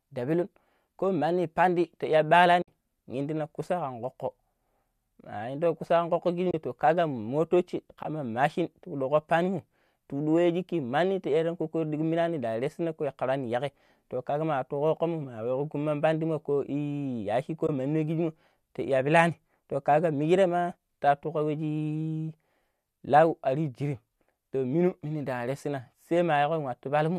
dabulum koh manni pandi tiyi ɓallani yindina kusa kokko mayinda kusan koƙƙo kigime to ko toche kam mashin koh tulugo panyim tuluijiki maanyi teyirokoin mirani darei sinai ko ma ɓandyi yaggai to kagoma atutokamun muraro kuram ɓandi ma koii yashi kijimo taiya ɓelani to kaga mijiren ma taoyuka wujii lawo ari njirim pe minum nda rasina seyamagon wukatubulum.